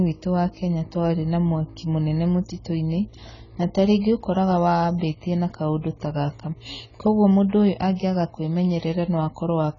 witũ wa Kenya twarĩ na mwaki mũnene mũtitũ-inĩ, na ta rĩngĩ ũkoraga wambĩtie na kaũndũ ta gaka, koguo mũndũ ũyũ angĩaga kwĩmenyerera no akorwo wa